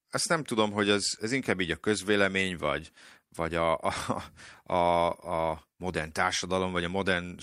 Ezt nem tudom, hogy ez, ez inkább így a közvélemény, vagy, vagy a, a, a, a modern társadalom, vagy a modern